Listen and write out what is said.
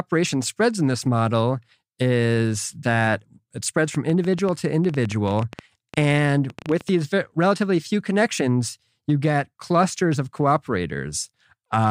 cooperation spreads in this model is that it spreads from individual to individual. And with these v- relatively few connections, you get clusters of cooperators